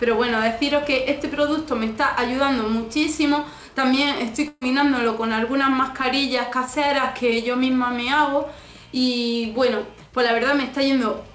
Pero bueno, deciros que este producto me está ayudando muchísimo. También estoy combinándolo con algunas mascarillas caseras que yo misma me hago. Y bueno, pues la verdad me está yendo